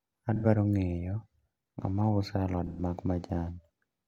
Adwaro ng`eyo ng`ama uso alode ma majan.